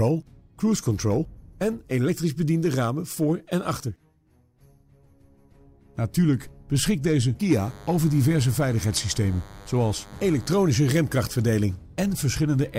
cruise control en elektrisch bediende ramen voor en achter. Natuurlijk beschikt deze Kia over diverse veiligheidssystemen, zoals elektronische remkrachtverdeling en verschillende